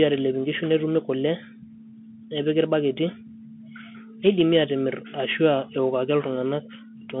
aatalep inkishu, netumi kule, nepiki irbaketi. neidimi aatimir ashu eok ake iltung'anak too